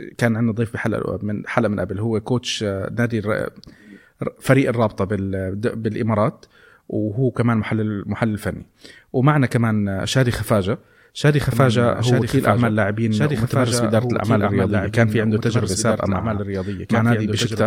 كان عندنا ضيف بحلقه من حلقه من قبل هو كوتش نادي فريق الرابطه بالامارات وهو كمان محلل محلل فني ومعنا كمان شادي خفاجه شادي خفاجة هو وكيل أعمال لاعبين ومتمرس بإدارة الأعمال الرياضية كان في عنده تجربة سابقة مع مع نادي بشكتاش